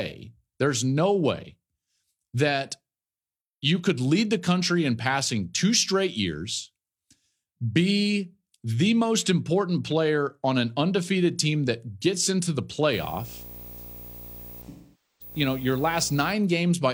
way, there's no way that you could lead the country in passing two straight years, be the most important player on an undefeated team that gets into the playoff, you know, your last 9 games by